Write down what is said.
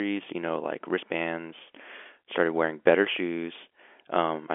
You know, like wristbands. Started wearing better shoes. Um, I